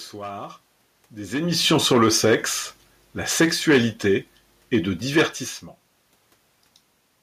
soir, des émissions sur le sexe, la sexualité, et de divertissement.